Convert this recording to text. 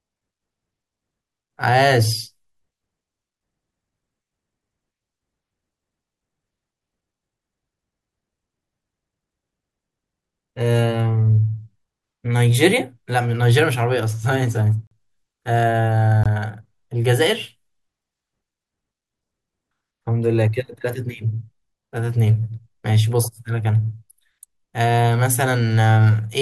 عاش آم، نيجيريا لا من نيجيريا مش عربية أصلا ثانية ثانية آه، الجزائر الحمد لله كده 3 2 3 2 ماشي بص أسألك أنا آه، مثلا آه، إيه